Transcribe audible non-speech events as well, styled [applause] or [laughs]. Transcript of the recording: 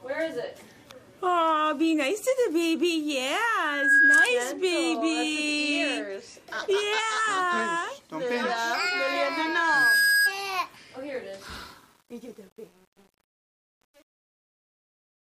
Where is it? Oh, be nice to the baby. Yes, nice Gentle. baby. That's ears. [laughs] Yeah. Don't pinch. Don't pinch. Don't pinch. Oh, here it is. Is it the baby? Is that your baby cousin?